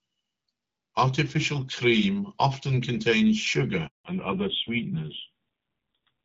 Artificial cream often contains sugar or other sweeteners.